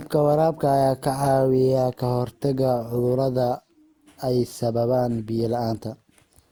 Habka waraabka ayaa ka caawiya ka hortagga cudurrada ay sababaan biyo la'aanta.